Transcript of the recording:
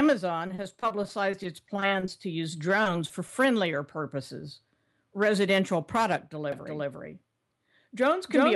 Amazon has publicized its plans to use drones for friendlier purposes, residential product delivery. Drones can be affordable,